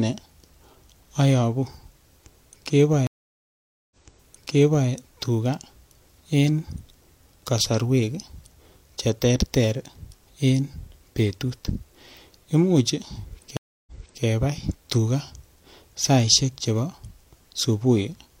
ne ayabu, keboe tuga en kasarwek cheterter en betut. Imuch kabai tuga saisiek chebo subui